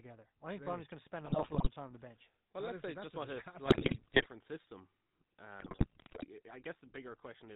together? I think really? Bony's going to spend an awful lot of time on the bench. Well, unless they just want a slightly different system. Um, I guess the bigger question